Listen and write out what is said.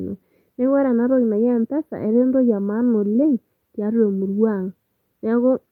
neeeku ore enatoki naji mpesa etaa entoki e maana oleng tiatua emurua ang niaku